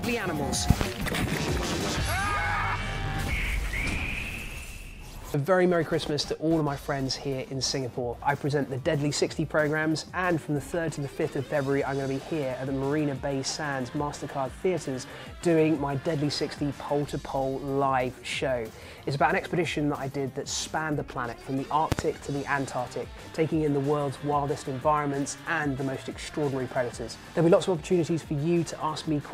deadly animals. A very Merry Christmas to all of my friends here in Singapore. I present the Deadly 60 programs and from the 3rd to the 5th of February I'm going to be here at the Marina Bay Sands MasterCard Theatres doing my Deadly 60 Pole to Pole live show. It's about an expedition that I did that spanned the planet from the Arctic to the Antarctic taking in the world's wildest environments and the most extraordinary predators. There'll be lots of opportunities for you to ask me